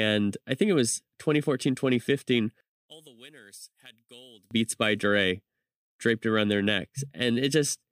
and I think it was 2014, 2015. All the winners had gold Beats by Dre draped around their necks, and it just